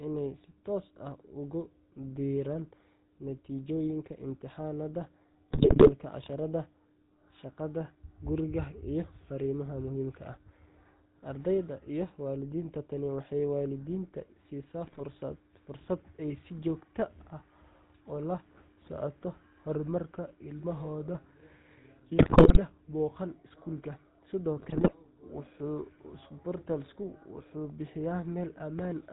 inay si toos ah ugu diraan natiijooyinka imtixaannada, jadwalka casharrada, shaqada guriga, iyo fariimaha muhiimka ah ardayda iyo waalidiinta. Tani waxay waalidiinta siisaa fursad ay si joogto ah ula socdaan horumarka ilmahooda iyagoon booqan iskuulka. Sidoo kale, school portal-ka wuxuu bixiyaa meel ammaan